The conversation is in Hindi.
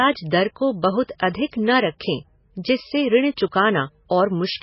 ब्याज दर को बहुत अधिक न रखें, जिससे ऋृण चुकाना और मुश्किल